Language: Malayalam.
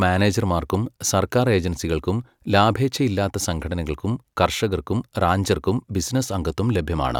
മാനേജർമാർക്കും സർക്കാർ ഏജൻസികൾക്കും ലാഭേച്ഛയില്ലാത്ത സംഘടനകൾക്കും കർഷകർക്കും റാഞ്ചർക്കും ബിസിനസ്സ് അംഗത്വം ലഭ്യമാണ്.